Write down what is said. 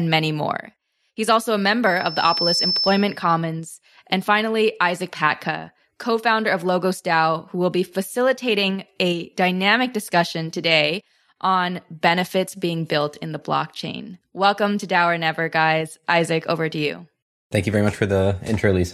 and many more. He's also a member of the Opolis Employment Commons and finally, Isaac Patka, co-founder of Logos DAO, who will be facilitating a dynamic discussion today on benefits being built in the blockchain. Welcome to DAO or Never, guys. Isaac, over to you. Thank you very much for the intro, Lisa.